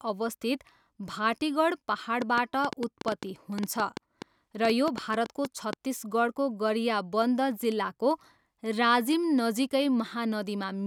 अवस्थित भाटिगढ पाहाडबाट उत्पत्ति हुन्छ र यो भारतको छत्तिसगढको गरियाबन्द जिल्लाको राजिमनजिकै महानदीमा